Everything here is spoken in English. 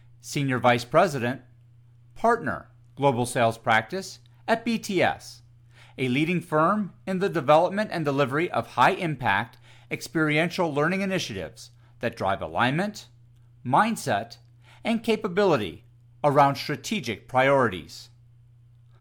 Senior Vice President, Partner, Global Sales Practice at BTS, a leading firm in the development and delivery of high impact experiential learning initiatives that drive alignment, mindset, and capability around strategic priorities.